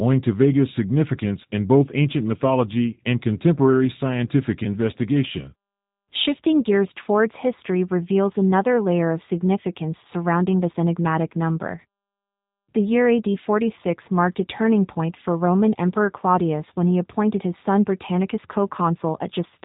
owing to Vega's significance in both ancient mythology and contemporary scientific investigation. Shifting gears towards history reveals another layer of significance surrounding this enigmatic number. The year AD 46 marked a turning point for Roman Emperor Claudius when he appointed his son Britannicus co consul at just